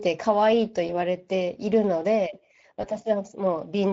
て可愛いと言われているので、私はもう便